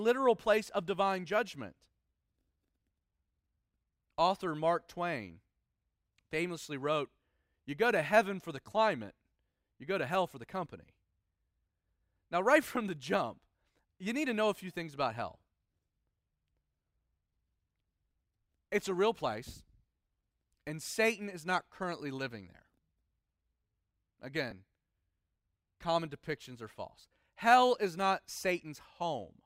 literal place of divine judgment. Author Mark Twain famously wrote, You go to heaven for the climate, you go to hell for the company. Now, right from the jump, you need to know a few things about hell. It's a real place, and Satan is not currently living there. Again, common depictions are false. Hell is not Satan's home.